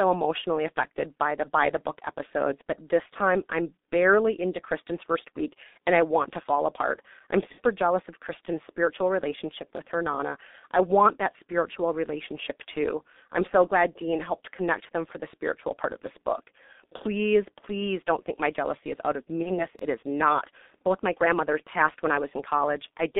emotionally affected by the by the book episodes, but this time I'm barely into Kristen's first week, and I want to fall apart. I'm super jealous of Kristen's spiritual relationship with her Nana. I want that spiritual relationship too. I'm so glad Dean helped connect them for the spiritual part of this book. Please, please don't think my jealousy is out of meanness. It is not. Both my grandmothers passed when I was in college. I